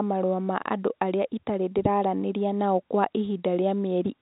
marũa ma andũ arĩa itarĩ ndaranĩria nao kwa ihinda rĩa mĩeri